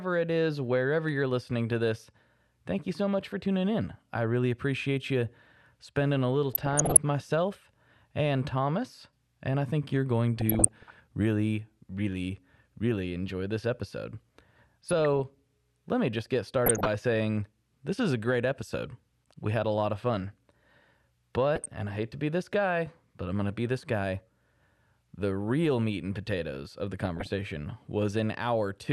it is, wherever you're listening to this. Thank you so much for tuning in. I really appreciate you spending a little time with myself and Thomas, and I think you're going to really, really, really enjoy this episode. So, let me just get started by saying this is a great episode. We had a lot of fun. But, and I hate to be this guy, but I'm going to be this guy the real meat and potatoes of the conversation was in hour